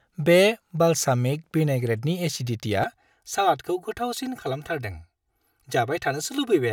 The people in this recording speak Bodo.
बे बालसामिक विनैग्रेटनि एसिदिटिआ सालादखौ गोथावसिन खालामथारदों, जाबाय थानोसो लुबैबाय